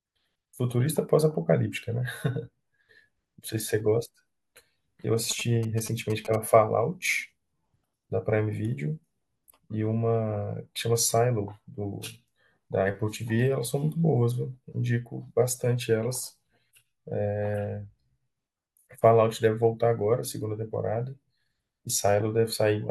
futurista pós-apocalíptica, né? Não sei se você gosta. Eu assisti recentemente aquela Fallout, da Prime Video, e uma que chama Silo, do, da Apple TV. Elas são muito boas, viu? Indico bastante elas. Fallout deve voltar agora, segunda temporada. E Silo deve sair,